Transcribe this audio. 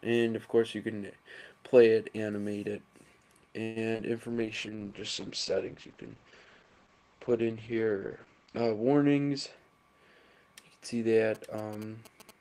and of course you can play it animate it and information just some settings you can put in here uh, warnings see that. Um,